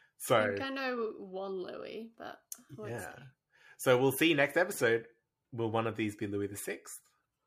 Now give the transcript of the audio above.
So I think I know one Louis, but yeah. See. So we'll see next episode. Will one of these be Louis the Sixth?